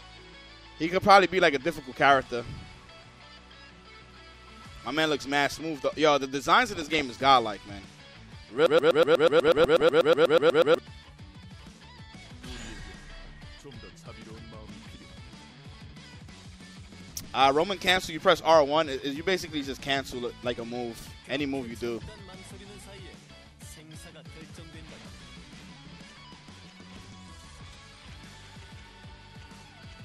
He could probably be like a difficult character. My man looks mad smooth. Though. Yo, the designs in this game is godlike, man. Really Uh, Roman cancel, you press R1. It, it, you basically just cancel it, like a move, any move you do.